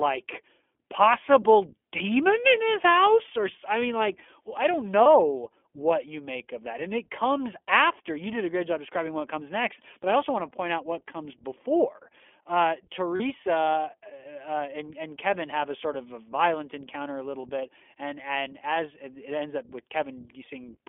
like possible demon in his house, or I mean, like, well, I don't know what you make of that. And it comes after. You did a great job describing what comes next, but I also want to point out what comes before. Uh, Teresa uh, uh, and, and Kevin have a sort of a violent encounter a little bit, and, and as it ends up with Kevin being